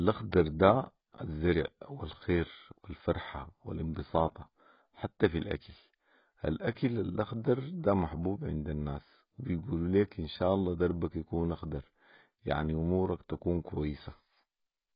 الاخدر ده الزرع و الخير و الفرحه و الانبساطه حتي في الاكل الاكل الاخدر ده محبوب عند الناس وبيقولوا ليك ان شاءالله دربك يكون اخدر يعني امورك تكون كويسه